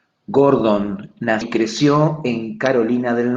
Gordon nació y creció en Carolina del